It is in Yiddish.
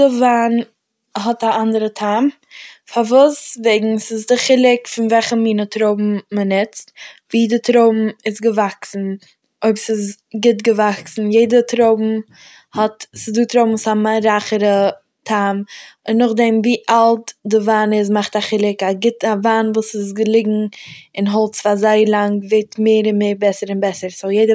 וויין האט א אנדערע טעם, פארוואס? וועגן ס'איז די חילוק פון וועלכע מינע טרויבן מ'נוצט, ווי די טרויבן איז געוואקסן, אויב ס'איז גוט געוואקסן, יעדע טרויבן האט- ס'איז דא טרויבן וואס האבן א רייכערע טעם, און נאכדעם ווי אלט די וויין איז מאכט א חילוק, א גוטע- א וויין וואס איז געליגן אין האלץ פאר זייער לאנג ווערט מער און מער בעסער און בעסער, סאו יעדע